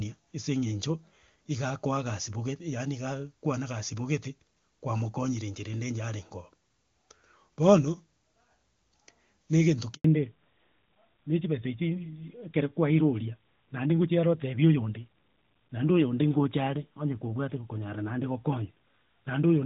ase eng'encho, igo akoa gasibogete yaani gaakwana gasibogete, kwamokonyire enchera ende nyarengo. Bono na egento kende na chibesa echiiii ekero kwaire oria naende ngochi are atebi oyonde, naende oyonde ngochare onye kobwate gokonyara naende gokonya, naende oyonde